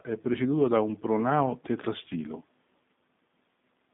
è preceduta da un pronao tetrastilo.